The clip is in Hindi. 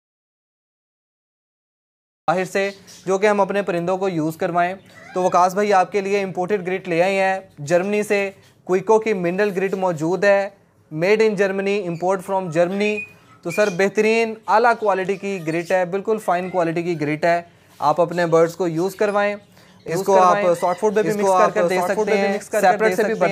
बाहर से जो कि हम अपने परिंदों को यूज़ करवाएँ तो वकास भाई आपके लिए इम्पोर्टेड ग्रिट ले आए हैं जर्मनी से क्विको की मिनरल ग्रिट मौजूद है made in Germany import from Germany तो सर बेहतरीन आला क्वालिटी की ग्रिट है बिल्कुल फ़ाइन क्वालिटी की ग्रिट है आप अपने बर्ड्स को यूज़ करवाएं इसको आप सॉफ्ट फूड में भी मिक्स कर कर दे सकते हैं सेपरेट से भी